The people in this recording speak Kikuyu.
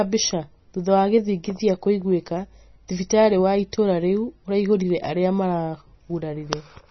mbica, thutha wa gĩthingithia kũigwika, thibitarĩ wa itũra rĩu ũraihũrire arĩa maragurarire